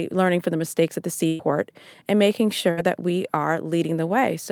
learning from the mistakes at the seaport and making sure that we are leading the way.